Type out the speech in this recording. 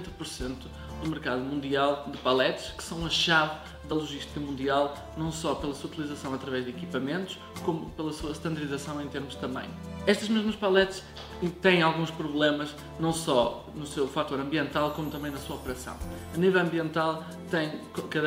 90% do mercado mundial de paletes, que são a chave logística mundial, não só pela sua utilização através de equipamentos, como pela sua standardização em termos de tamanho. Estas mesmas paletes têm alguns problemas, não só no seu fator ambiental, como também na sua operação. A nível ambiental, tem cada